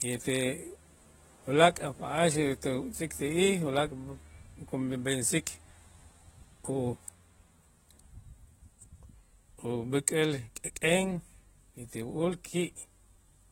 ete ulaak' b'a'ax ete tz'ik ti'ij ulaak' kub'eb'ensik o- o b'äk'el k'ek'en etel b'u'ul ki'.